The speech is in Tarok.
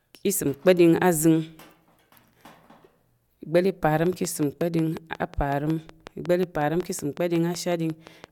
ìsəm kpa̱ɗing azəng, ìgba̱l pa̱ parəm ka̱ ìsəm kpa̱ɗing aparəm, ìgba̱l pa̱ parəm ka̱ ìsəm kpa̱ɗing ashatɗing,